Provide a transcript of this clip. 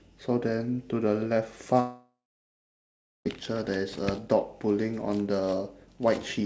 so then to the left far picture there is a dog pulling on the white sheets